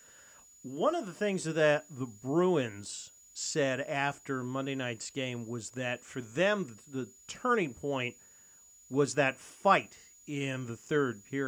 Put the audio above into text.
One of the things that the Bruins said after Monday night's game was that for them the turning point was that fight in the third